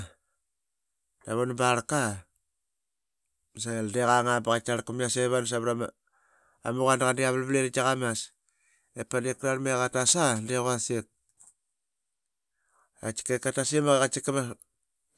davuna barlka ma selka de qang miyasevanu savramaquan da qaditk ama vlvliring da qamas. Qararlma i qatasa de quasik. qaitkike qatasimaki qa